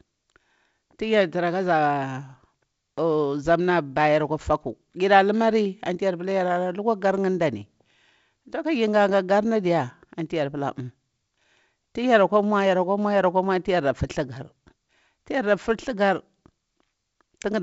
Ti yar tra ka zah zamna babeh yaru akwa fallu, gire lumari athi yar palah yara lukwa gar ngan ɗani tun kagir ngah ngah garni diya, anti yar palah ah. Ya ri yarkwa nmwa yar kwa nmweh ti yara filti garti yara filtha gar, tin ngadu